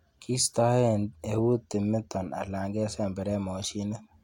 Kistoen eut timiton alan kesemberen mosinit.